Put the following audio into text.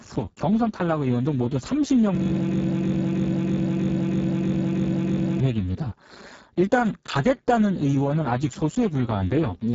경선 탈락 의원 등 모두 30명 계획입니다. 일단 가겠다는 의원은 아직 소수에 불과한데요.